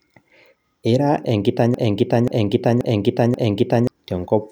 Ira enkitanyanyukoto tenkop